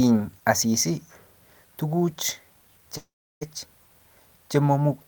Asisi tuguj chemengech chemonomktos